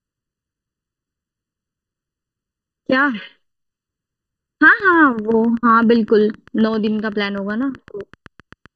क्या हाँ हाँ वो हाँ बिल्कुल नौ दिन का प्लान होगा ना तो